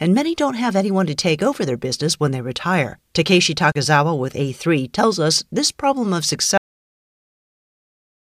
and many don't have anyone to take over their business when they retire. Takeshi Takazawa with A3 tells us this problem of succession